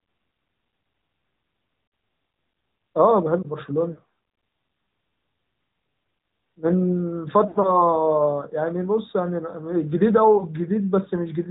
اه بحب برشلونة من فترة يعني بص يعني الجديد أو الجديد بس مش جديد